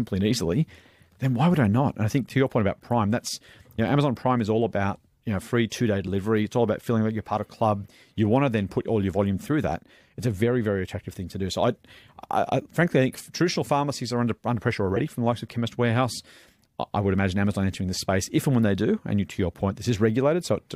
simply and easily, then why would I not? And I think to your point about Prime, that's you know, Amazon Prime is all about you know free two day delivery. It's all about feeling like you're part a club. You want to then put all your volume through that. It's a very very attractive thing to do. So I, I, I frankly I think traditional pharmacies are under under pressure already from the likes of Chemist Warehouse. I would imagine Amazon entering this space if and when they do. And you, to your point, this is regulated, so it